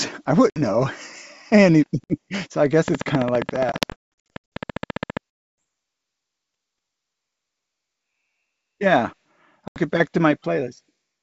I wouldn't know anything. So I guess it's kind of like that. Yeah. I'll get back to my playlist.